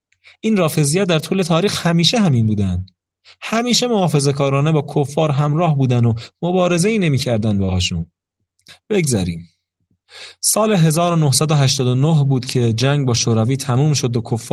این رافضی ها در طول تاریخ همیشه همین بودن همیشه محافظه کارانه با کفار همراه بودن و مبارزه ای نمیکردن باهاشون بگذریم سال 1989 بود که جنگ با شوروی تموم شد و کفار